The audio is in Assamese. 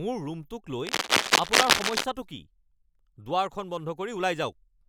মোৰ ৰুমটোক লৈ আপোনাৰ সমস্যাটো কি? দুৱাৰখন বন্ধ কৰি ওলাই যাওক। (পুত্ৰ)